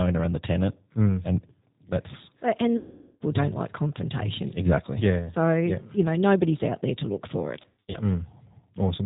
owner and the tenant, mm. and that's and people don't like confrontation. Exactly. Yeah. So yep. you know nobody's out there to look for it. Yeah. Mm. Awesome.